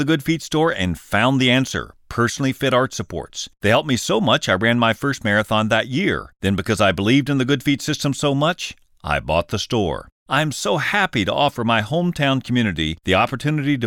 the Good Feet Store and found the answer personally fit arch supports. They helped me so much I ran my first marathon that year. Then, because I believed in the Good Feet system so much, I bought the store. I'm so happy to offer my hometown community the opportunity to